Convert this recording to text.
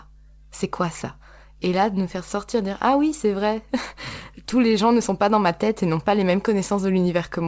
C'est quoi ça Et là, de nous faire sortir, dire Ah oui, c'est vrai, tous les gens ne sont pas dans ma tête et n'ont pas les mêmes connaissances de l'univers que